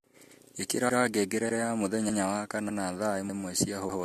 ikira ngengere ya muthenya wakana thaa imwe cia